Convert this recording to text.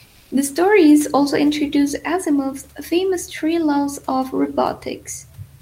The stories also introduced Asimov's famous Three Laws of Robotics.